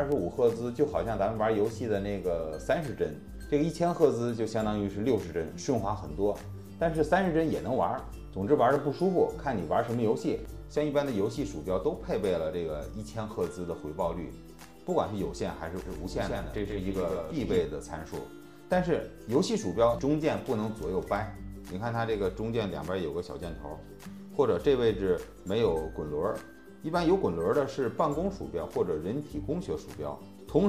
十五赫兹就好像咱们玩游戏的那个三十帧，这个一千赫兹就相当于是六十帧，顺滑很多。但是三十帧也能玩，总之玩着不舒服，看你玩什么游戏。像一般的游戏鼠标都配备了这个一千赫兹的回报率。不管是有线还是无线的，这是一个必备的参数。但是游戏鼠标中键不能左右掰，你看它这个中键两边有个小箭头，或者这位置没有滚轮。一般有滚轮的是办公鼠标或者人体工学鼠标，同